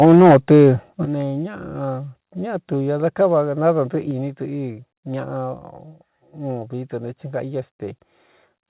núu tɨ́ ne ñaꞌa ñáꞌatu ña da káva nádantɨꞌɨ iní dɨ í ñaꞌa uun vií dɨne chɨn ga i éste